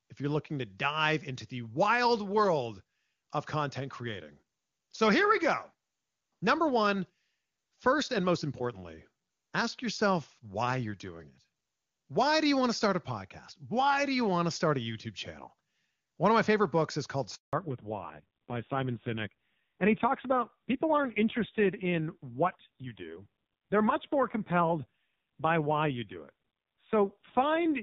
if you're looking to dive into the wild world of content creating. So here we go. Number one, first and most importantly, ask yourself why you're doing it. Why do you want to start a podcast? Why do you want to start a YouTube channel? One of my favorite books is called Start with Why by Simon Sinek. And he talks about people aren't interested in what you do, they're much more compelled by why you do it. So find